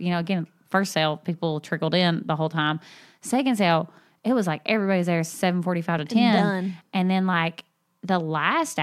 you know again first sale people trickled in the whole time. Second sale, it was like everybody's there seven forty five to ten, Done. and then like the last